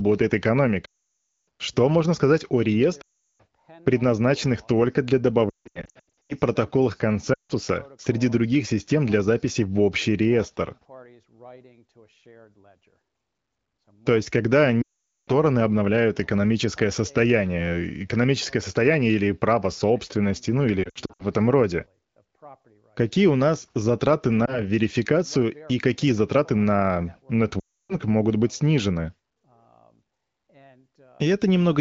работает экономика. Что можно сказать о реестрах, предназначенных только для добавления, и протоколах консенсуса среди других систем для записи в общий реестр. То есть, когда стороны обновляют экономическое состояние, экономическое состояние или право собственности, ну или что-то в этом роде. Какие у нас затраты на верификацию и какие затраты на нетворкинг могут быть снижены? И это немного